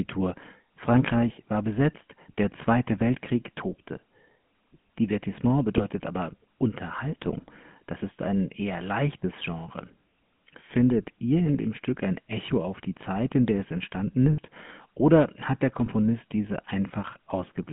Partitur, Frankreich war besetzt, der Zweite Weltkrieg tobte. Divertissement bedeutet aber Unterhaltung. Das ist ein eher leichtes Genre. Findet ihr in dem Stück ein Echo auf die Zeit, in der es entstanden ist, oder hat der Komponist diese einfach ausgeblendet?